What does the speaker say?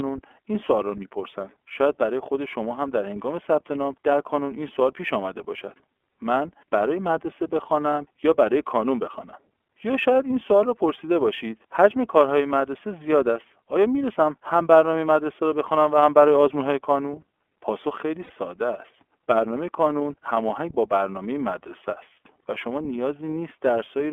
این سوال را میپرسند. شاید برای خود شما هم در هنگام ثبت نام در کانون این سوال پیش آمده باشد. من برای مدرسه بخوانم یا برای کانون بخوانم؟ یا شاید این سوال را پرسیده باشید حجم کارهای مدرسه زیاد است آیا میرسم هم برنامه مدرسه را بخوانم و هم برای آزمونهای کانون پاسخ خیلی ساده است برنامه کانون هماهنگ با برنامه مدرسه است و شما نیازی نیست درسایی